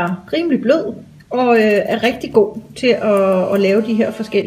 er rimelig blød og øh, er rigtig god til at, at lave de her forskellige